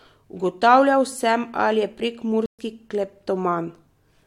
Ugotavljal sem, ali je prekmurski kleptoman.